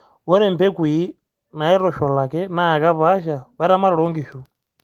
ore imbekui naitosholaki naa kepaasha o eramatre o inkishu